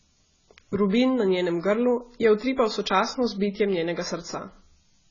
Rubin na njenem grlu je utripal sočasno z bitjem njenega srca.